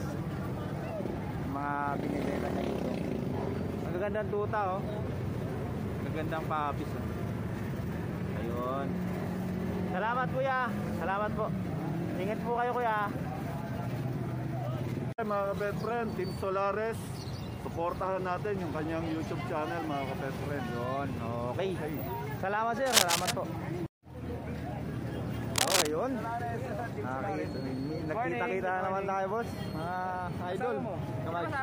Mga binibenta niya dito. Magagandang tuta oh. Magagandang papis oh. Ayun. Salamat kuya. Salamat po. Ingat po kayo kuya. Mga kapet friend, Team Solares, Suportahan natin yung kanyang YouTube channel mga kapet friend. Yun, okay. okay. Salamat sir, salamat po. Oh, ayun. Nakita-kita naman tayo, boss. Mga idol. Kasama